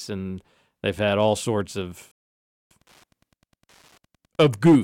and – They've had all sorts of of goofs,